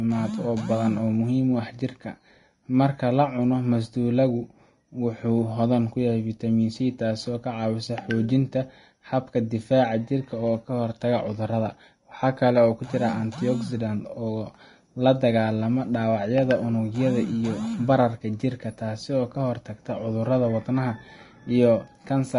cafimaad oo badan oo muhiim u ah jirka, marka lacuno masdulaagi wuxuu hodan ku yahay vitamin c taas oo kacawiso xojinta habka difaaca jirka oo kahor tago cudurada, waxaa kale oo kujira antioxidant oo ladagaala dawacyada, unugyada iyo bararka jirka, taas oo kahor tagto cudurada wadnaha iyo kansarka